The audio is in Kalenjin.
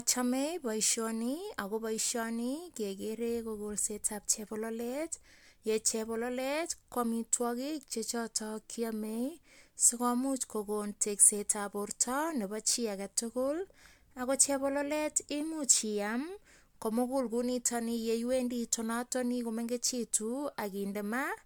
Achame boishoni, ako boishoni gegere ko kolsetab chebololet ye chebololet ko amitwakik che chotok kiamei sikomuch kokon teksetab borto nebo chi age tugul. Ako chebololet imuch iam komugul ku nitokni, iwendi itonatoni komengechitu aginde ma